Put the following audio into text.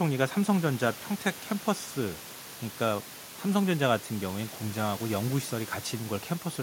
부총리가 삼성전자 평택 캠퍼스 그러니까 삼성전자 같은 경우엔 공장하고 연구시설이 같이 있는 걸 캠퍼스라고